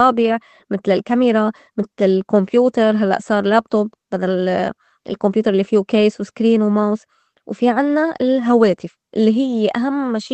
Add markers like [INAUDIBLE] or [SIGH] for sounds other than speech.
المطابع، متل الكاميرا، متل الكمبيوتر هلّأ صار laptop بدل ال- [HESITATION] الكمبيوتر الّي فيو case و screen و mouse. وفي عنّا الهواتف الّي هيّ أهمّا شي